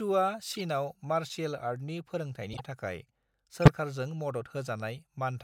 चीनआव martial आर्टनि फोरोंथायनि थाखाय सोरखारजों मदद होजानाय